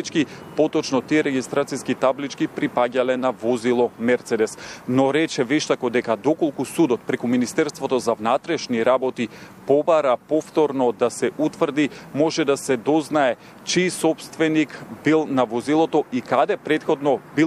поточно тие регистрацијски таблички припаѓале на возило Мерцедес. Но рече вештако дека доколку судот преку Министерството за внатрешни работи побара повторно да се утврди, може да се дознае чиј собственик бил на возилото и каде предходно